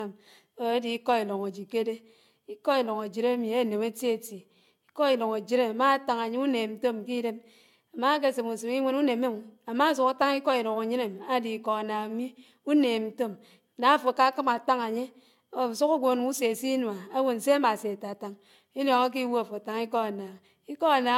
ádé ikó ilún̄ ájid kédé táñ ányúném ñtóm k'idém, àmá ké sém úsém íwén únéméiò, ámásúk átáñ ikó irùñ ányiném ódé ikó ánááñ mi, únéém ñtóm, ná afó ákákámá átáñ ányé, ùsúk ágwó énúñ úsésé inúá áwó ñsé másé átátáñ, ilióñóké iwó áfò táñ ikó ánááñ. Ikó ánááñ